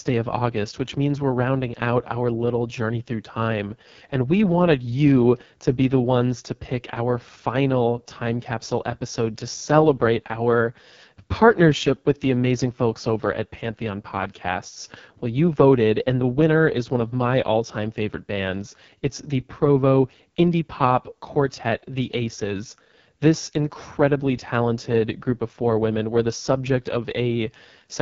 day of August, which means we're rounding out our little journey through time. And we wanted you to be the ones to pick our final time capsule episode to celebrate our partnership with the amazing folks over at Pantheon Podcasts. Well, you voted, and the winner is one of my all time favorite bands. It's the Provo Indie Pop Quartet, The Aces. This incredibly talented group of four women were the subject of a